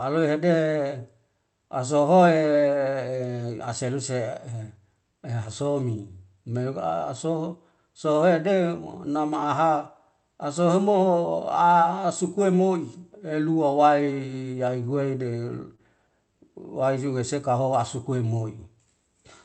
aloe hede asohoe aseluse ehasoni me aso sohede nama'aha aso hemoho asukuwe mo'i elua wai yaiy huweide wai juga sekaho asukue moi.